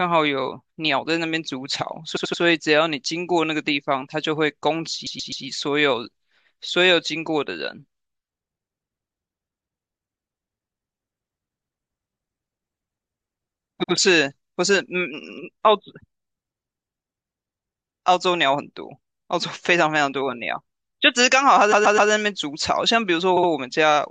刚好有鸟在那边筑巢，所以只要你经过那个地方，它就会攻击所有所有经过的人。不是不是，嗯，澳澳洲鸟很多，澳洲非常非常多的鸟，就只是刚好它在那边筑巢。像比如说我们家，